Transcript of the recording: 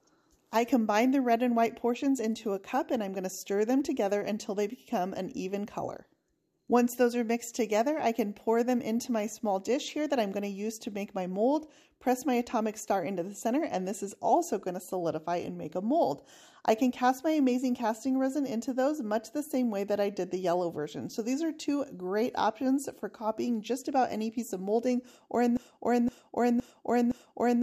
I combine the red and white portions into a cup, and I'm going to stir them together until they become an even color. Once those are mixed together, I can pour them into my small dish here that I'm going to use to make my mold, press my atomic star into the center, and this is also going to solidify and make a mold. I can cast my amazing casting resin into those much the same way that I did the yellow version. So these are two great options for copying just about any piece of molding, or in want.